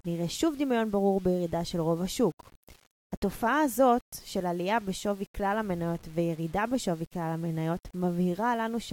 נראה שוב דמיון ברור בירידה של רוב השוק. התופעה הזאת של עלייה בשווי כלל המניות וירידה בשווי כלל המניות מבהירה לנו